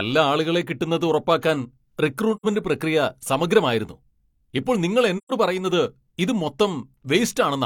നല്ല ആളുകളെ കിട്ടുന്നത് ഉറപ്പാക്കാൻ റിക്രൂട്ട്മെന്റ് പ്രക്രിയ സമഗ്രമായിരുന്നു, ഇപ്പോൾ നിങ്ങൾ എന്നോട് പറയുന്നത് ഇത് മൊത്തം വെയ്സ്റ്റ് ആണെന്നാണോ?